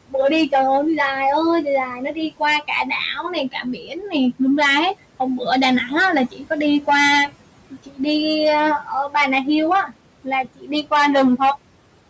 bữa đi trời ơi nó dài ơi đi dài nó đi qua cả đảo này cả biển này lung la hết hôm bữa Đà Nẵng á, là chị có đi qua chị đi ờ, ở Bà Nà Hills á là chị đi qua rừng thôi